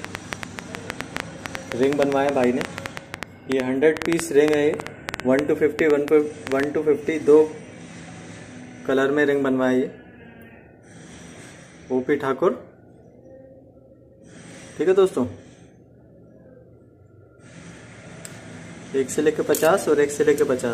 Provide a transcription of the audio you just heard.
ring बनवाए भाई ने ये हंड्रेड पीस रिंग है ये one two fifty one one two fifty दो कलर में रिंग बनवाए ये ओ पी ठाकुर ठीक है दोस्तों एक से लेकर पचास और एक से लेकर पचास